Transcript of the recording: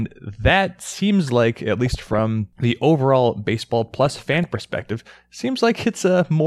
that seems like, at least from the overall baseball plus fan perspective, seems like it's a more